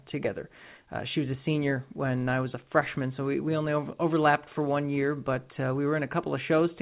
together. Uh, she was a senior when I was a freshman, so we, we only over- overlapped for one year, but uh, we were in a couple of shows